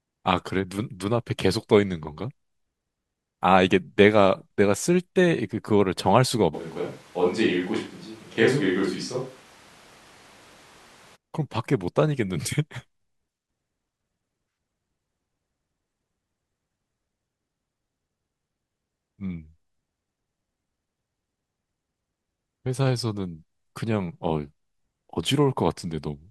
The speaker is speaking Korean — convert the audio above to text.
아, 그래? 눈, 눈앞에 계속 떠 있는 건가? 아, 이게 내가, 내가 쓸 때 그, 그거를 정할 수가 없는 거야? 언제 읽고 싶은지? 계속 읽을 수 있어? 그럼 밖에 못 다니겠는데? 음. 회사에서는 그냥, 어, 어지러울 것 같은데, 너무.